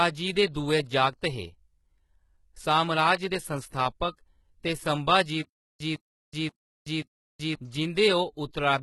शिवाजी दे दुए जागत हे, सामराज दे संस्थापक ते संभाजी जिंʼदे ओह्‌‌